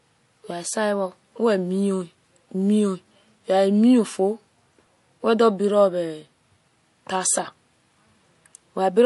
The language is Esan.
weaisiayo wemi wemi wemi weaimifui wedobarove tasir weberoaye